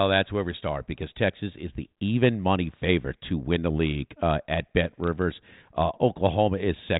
that's where we start because Texas is the even money favorite to win the league uh, at Bet Rivers. Uh, Oklahoma is second